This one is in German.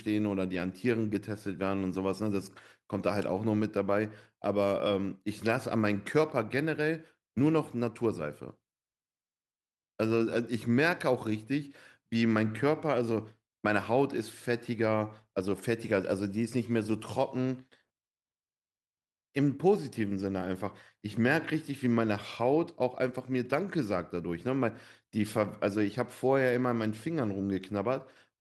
bestehen oder die an Tieren getestet werden und sowas, ne? Das kommt da halt auch noch mit dabei, aber ähm, ich lasse an meinen Körper generell nur noch Naturseife. Also, also ich merke auch richtig, wie mein Körper, also meine Haut ist fettiger, also fettiger, also die ist nicht mehr so trocken, im positiven Sinne einfach. Ich merke richtig, wie meine Haut auch einfach mir Danke sagt dadurch. Ne? Mein, die, ver- also ich habe vorher immer an meinen Fingern rumgeknabbert